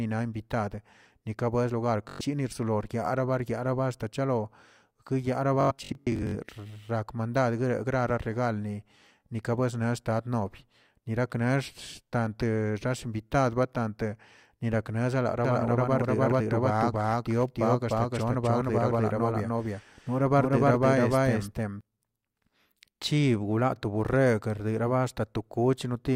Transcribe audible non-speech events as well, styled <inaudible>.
invitad, lekebuen lugar <unintelligible> chalo keyabara chiti rak mandad guere regalni kike buestarxd nob, nirak next ante xas invitad niraknas raka ba noolə ardera ba tu ba grior btiop axta chone ardebara nobia, nora barderaba este chib wla to borreg yiraba asta to kuchna